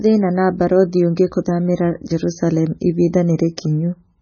thĩna na barothi ũngĩ kũthamĩra Jerusalem-ĩbida nĩ rĩkinyu